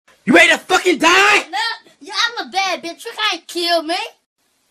You ready to fucking die? No, yeah, I'm a bad bitch. You can't kill me.